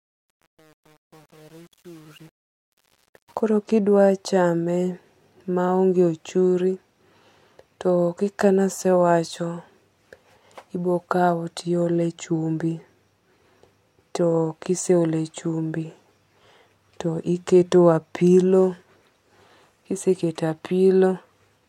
ngato mondo be oher ochuri. Kor ki idwa chame ma onge ochuri to kaka e asewacho ibiro kawo ti iolo e chumbi, kiseolo e chumbi, toiketo apilo kiseketo apilo